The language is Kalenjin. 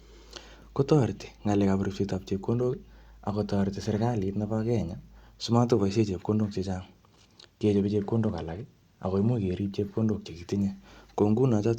kotoreti ng'alekap ripset nebo chepkondok akotoreti serikalit nebo Kenya, simatikoboisie chepkondok chechang kechope chepkondok alak, akoimuch kerip chepkondok che kitinye. Ko nguno